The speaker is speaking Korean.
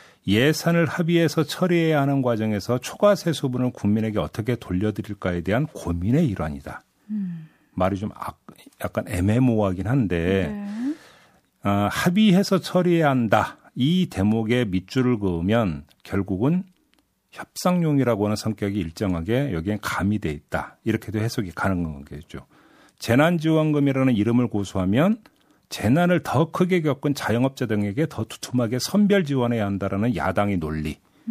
예산을 합의해서 처리해야 하는 과정에서 초과 세수분을 국민에게 어떻게 돌려드릴까에 대한 고민의 일환이다. 음. 말이 좀 약간 애매모호하긴 한데 네. 아, 합의해서 처리해야 한다. 이 대목에 밑줄을 그으면 결국은 협상용이라고 하는 성격이 일정하게 여기엔 가미돼 있다. 이렇게도 해석이 가능한 거겠죠. 재난지원금이라는 이름을 고수하면 재난을 더 크게 겪은 자영업자 등에게 더 두툼하게 선별 지원해야 한다라는 야당의 논리.